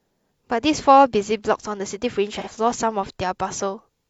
but these four busy blocks on the city fringe have lost some of their bustle